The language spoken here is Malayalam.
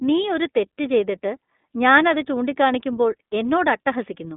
നീ ഒരു തെറ്റ് ചെയ്തിട്ട് , ഞാൻ അത് ചൂണ്ടിക്കാണിക്കുമ്പോൾ എന്നോട് അട്ടഹസിക്കുന്നു .